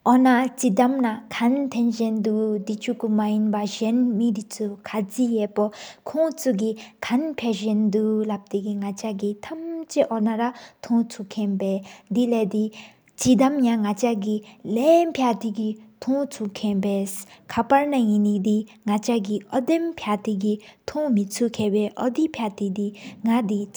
ཁན་ཐནདོ་དི་ཆུཀུ་མཡེན་བ། ཟེན་མེ་དིཆུ་ཁགི་ཡེཔོ་ཀོང་ཆུ་གི། ཁན་ཕ༹ས་དུ་ལབ་ཏེ་གི་ནཧཆ་གི། ཐམཆ་ཨོན་ར་ཐུཀ་ཆུ་ཀེན་བཡ། དེལཡ་ཆེདམ་ཡ་ནགཆ་གི། ལམ་ཕ་ཏེ་ཐུཀ་ཆུ་ཏོ་བཡས། ཁཔར་ན་ཡེ་ན་ནགཆ་གི་ལམ་ཕྱ་ཏེ། ཐོཀ་མུཆུ་ཁེན་བཡ་ཨོདི་ཕ༹ཡཏེ།